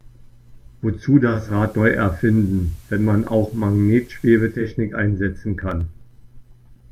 Wozu das Rad neu erfinden, wenn man auch Magnetschwebetechnik einsetzen kann?